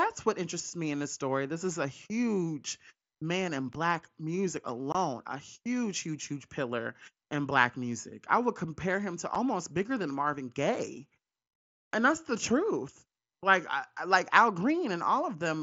that's what interests me in this story. This is a huge man in black music alone, a huge, huge, huge pillar in black music. I would compare him to almost bigger than Marvin Gaye. And that's the truth. Like I, like Al Green and all of them,